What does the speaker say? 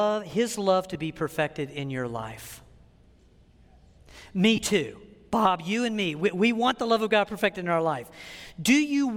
his love to be perfected in your life? Me too. Bob, you and me, we, we want the love of God perfected in our life. Do you